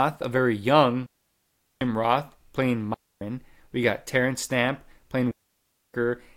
a very young Tim Roth, playing Myron. We got Terrence Stamp playing Parker